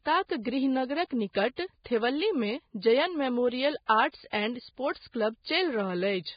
अभिनेताक गृहनगरक निकट थेवल्लीमे Jayan memorial arts and sports club चलि रहल अछि।